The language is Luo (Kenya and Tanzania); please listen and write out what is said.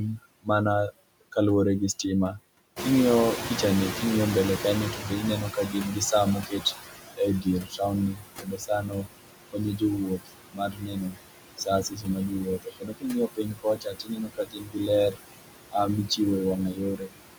mana kaluwore mana gi sitima, kingiyo pcihani king'iyo mbele kanyo to be ineno ka gin gi saa moket dier town ni kendo saa no konyo jowuoth mar neno saa seche magi wuotho, kendo king'iyo piny kocha tiyudo ka gin gi ler michiwo e wanga yore midendo